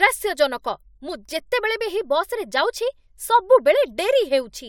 ନୈରାଶ୍ୟଜନକ! ମୁଁ ଯେତେବେଳେ ବି ଏହି ବସ୍‌ରେ ଯାଉଛି, ସବୁବେଳେ ଡେରି ହେଉଛି।